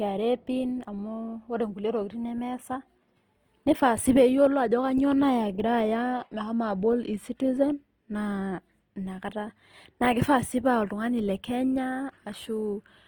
KRA pin amu ore inkule ntokitin nemeesa neifa sii peeyolo ajo kanyiio naya meshomo agira abol ecitisen inakata, naa keifaa sii paa oltungani le Kenya ashu